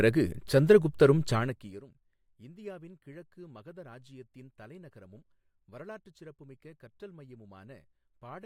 பிறகு சந்திரகுப்தரும் சாணக்கியரும் இந்தியாவின் கிழக்கு மகத இராஜ்ஜியத்தின் தலைநகரமும் வரலாற்றுச் சிறப்புமிக்க கற்றல் மையமுமான